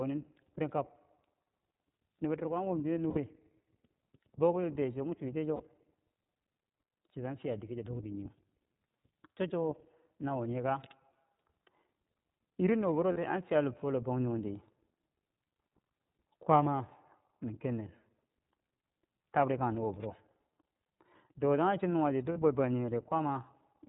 nin frem kab nubo durko an wom chinen nure bou ki bibeiyo chwo mochwitiye cho, chi anfiya digeer chiya dok ti nyiyeu cho chwo nawo nye ka, irin nubo buro an fiyalo fo lohlabanghe kwaama min kennen tabre kanghe nubo buro dotanghe chi nuwati dor bwebangjinghere